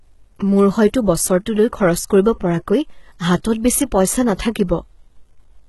মোৰ হয়তো বছৰটোলৈ খৰচ কৰিব পৰাকৈ হাতত বেছি পইচা নাথাকিব৷